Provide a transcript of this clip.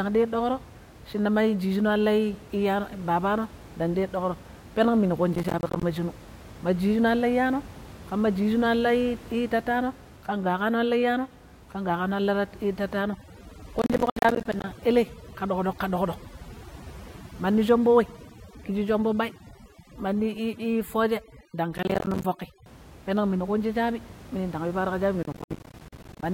dang ndedoƙro, shinna ma gaƙaano an lai babano ndang ɗero doƙro, peneng minu kunji shaabi ƙama shinu ma gijino an la iyyano ƙamma gijino an la tattano ƙan gaƙaano an la iyano ƙan gaƙaano an la tattano ƙunji foƙ shaabi peneng elei ƙa ɗoƙ-ɗoƙ ƙa ɗoƙ-ɗoƙ, mandi shombo wei kiji ɓai, mandi i'i fooce dang ƙelero ning foƙƙi peneng minu ƙunji shaabi manni